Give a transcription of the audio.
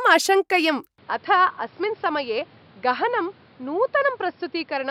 अशङ्कयम्, अथ अस्मिन् समये गहनं नूतनं प्रस्तुतीकरणं